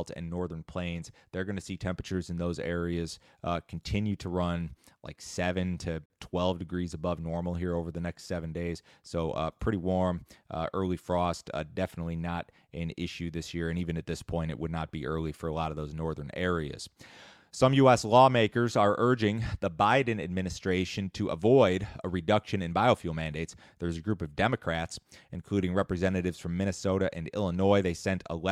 and northern plains. They're going to see temperatures in those areas uh, continue to run like seven to 12 degrees above normal here over the next seven days. So uh, pretty warm, early frost uh, definitely not an issue this year. And even at this point, it would not be early for a lot of those northern areas. Some U.S. lawmakers are urging the Biden administration to avoid a reduction in biofuel mandates. There's a group of Democrats, including representatives from Minnesota and Illinois. They sent a letter